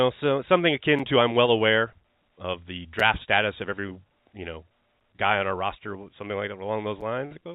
know, so something akin to I'm well aware of the draft status of every, you know, guy on our roster, something like that along those lines.